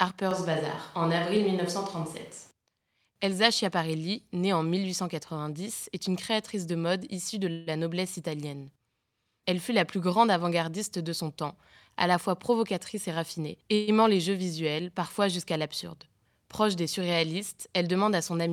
Harper's Bazaar en avril 1937. Elsa Schiaparelli, née en 1890, est une créatrice de mode issue de la noblesse italienne. Elle fut la plus grande avant-gardiste de son temps, à la fois provocatrice et raffinée, aimant les jeux visuels, parfois jusqu'à l'absurde. Proche des surréalistes, elle demande à son ami